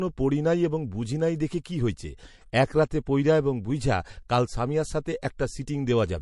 পড়ি নাই এবং বুঝি নাই দেখে কি হইছে। এক রাতে পইর‌্যা এবং বুইঝ্যা কাল সামিয়ার সাথে একটা সিটিং দেওয়া যাবে